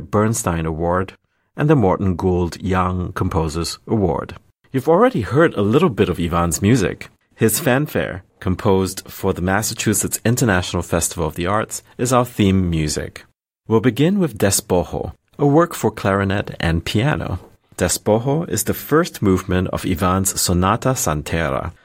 Bernstein Award, and the Morton Gould Young Composers Award. You've already heard a little bit of Ivan's music. His fanfare, composed for the Massachusetts International Festival of the Arts, is our theme music. We'll begin with Despojo, a work for clarinet and piano. Despojo is the first movement of Ivan's Sonata Santera,